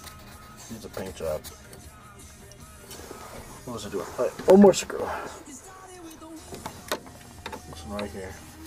Use a paint job. What was I doing? Right, one more screw right here.